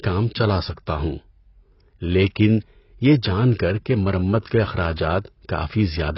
کام چلا سکتا ہوں، لیکن یہ جان کر کہ مرمت کے اخراجات کافی زیادہ